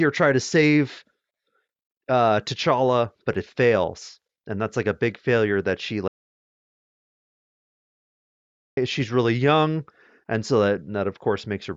her try to save uh, T'Challa, but it fails, and that's like a big failure that she like makes she's really young, and so that that of course makes her